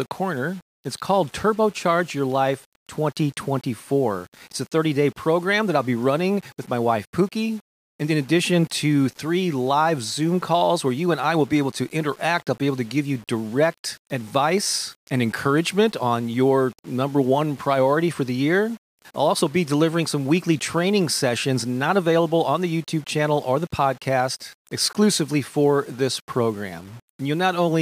the corner it's called Turbocharge Your Life 2024. It's a 30 day program that I'll be running with my wife, Pookie. And in addition to three live Zoom calls where you and I will be able to interact, I'll be able to give you direct advice and encouragement on your number one priority for the year. I'll also be delivering some weekly training sessions not available on the YouTube channel or the podcast exclusively for this program. And you'll not only